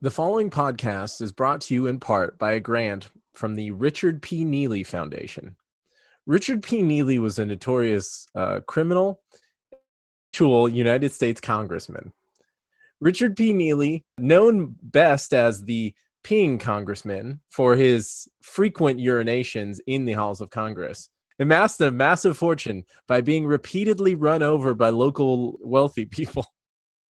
The following podcast is brought to you in part by a grant from the Richard P. Neely Foundation. Richard P. Neely was a notorious uh, criminal eventual United States congressman. Richard P. Neely, known best as the peeing congressman for his frequent urinations in the halls of Congress, amassed a massive fortune by being repeatedly run over by local wealthy people.